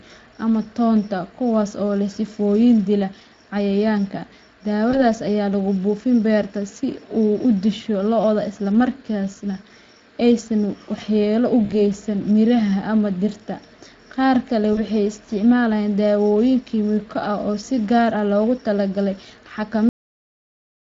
ama toonta, kuwaas oo leh sifooyin dila cayayaanka. Daawadaas ayaa lagu buufiyaa beerta si ay u disho lodda isla markaana aysan waxyeello u geysan miraha ama dhirta. Qaar kale waxay isticmaalaan daawooyin kiimiko ah oo si gaar ah loogu talagalay xakameynta